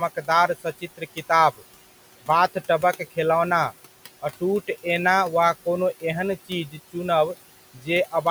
चमकदार सचित्र किताब, बाथटबक खेलौना, अटूट एना वा कोनो एहन चीज चुनब जे